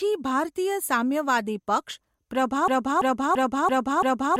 ભારતીય સામ્યવાદી પક્ષ પ્રભાવશાળી